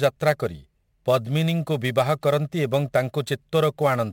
ଯାତ୍ରା କରି ପଦ୍ମିନୀଙ୍କୁ ବିବାହ କରନ୍ତି ଏବଂ ତାଙ୍କୁ ଚିତ୍ତୋରକୁ ଆଣନ୍ତି